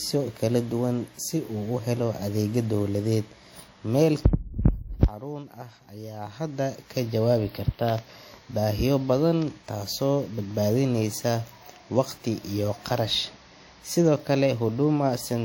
kala duwan si uu u helo adeega dowladeed meel xaruun ah ayaa hadda ka jawaabi karta baahiyo badan taasoo badbaadineysa waqti iyo kharash sidoo kale huduma centre